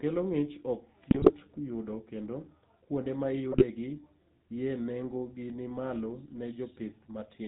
kelo ng'ich ok yot yudo kendo kuonde ma iyudo gi ye nengo gi ni malo ne jpith matindo